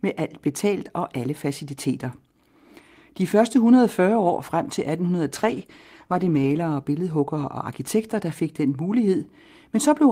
med alt betalt og alle faciliteter. De første 140 år frem til 1803 var det malere, billedhuggere og arkitekter, der fik den mulighed, men så blev